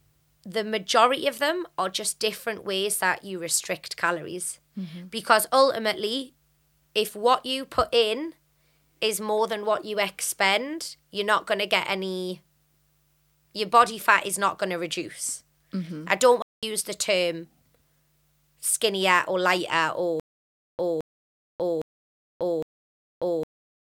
The majority of them are just different ways that you restrict calories mm-hmm. because ultimately if what you put in is more than what you expend, you're not going to get any, your body fat is not going to reduce. Mm-hmm. I don't want use the term skinnier or lighter or